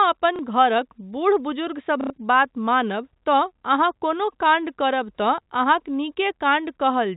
अपन घरक बूढ़ बुज़ुर्गसभक बात मानब तँ अहाँ कोनो काण्ड करब तँ अहाँक नीके काण्ड कहल